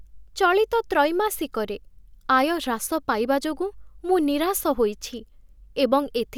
ଚଳିତ ତ୍ରୈମାସିକରେ, ଆୟ ହ୍ରାସ ପାଇବା ଯୋଗୁଁ ମୁଁ ନିରାଶ ହୋଇଛି, ଏବଂ